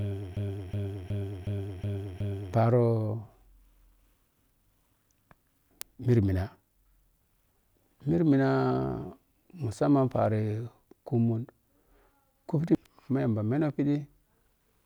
paaro mirmina mirmina mussamman paari kumnu